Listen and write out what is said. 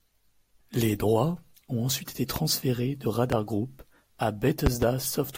Les droits ont ensuite été transférés de Radar Group à Bethesda